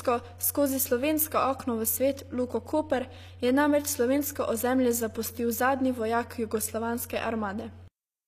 skozi slovensko okno v svet, luko Koper, je namreč slovensko ozemlje zapustil zadnji vojak jugoslovanske armade.